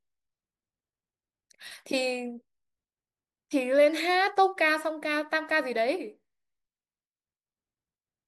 thì thì lên hát tốp ca song ca tam ca gì đấy